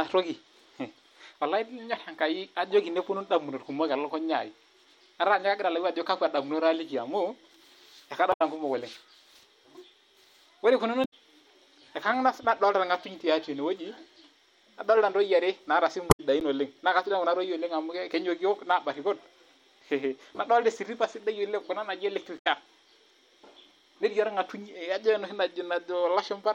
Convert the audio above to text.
toki olonyor enkai kaajoki neponu indamunot kumok elukunya aai ataa nye kagira alau ajo kakua damunot aliiki amuu akadolita inkumok oleng' ore eikununo kangas nadolita orng'atuny tiatua ene weji adolita intoyie aree naata isimuyi sidain oleng' naa kasidan kuna toyiee oleng' amuu kenyokiyok naa barikon nadolita esitipa sidai oleng' kuna naaji electric wire netii orng'atuny ijoo enoshi najo ilashumba